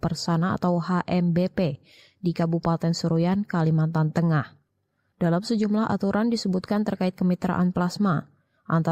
Persana atau HMBP di Kabupaten Seruyan, Kalimantan Tengah. Dalam sejumlah aturan disebutkan terkait kemitraan plasma, antara